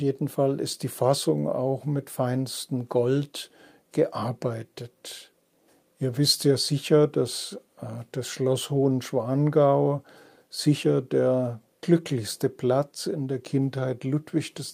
jeden Fall ist die Fassung auch mit feinstem Gold gearbeitet. Ihr wisst ja sicher, dass äh, das Schloss Hohenschwangau sicher der glücklichste Platz in der Kindheit Ludwig